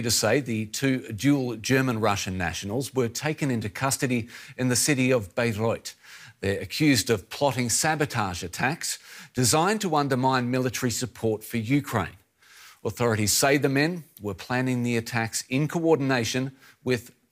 say the two dual German Russian nationals were taken into custody in the city of Bayreuth. They're accused of plotting sabotage attacks designed to undermine military support for Ukraine. Authorities say the men were planning the attacks in coordination with